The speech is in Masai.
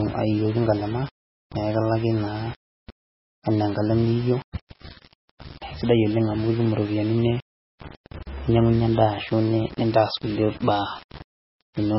aioki nkalema. naa ekilaki naa anaa enkalem niio, naa kisidai oleng amu itum iropiyiani ninyiang'unye edaa ashu nintaas kulie baa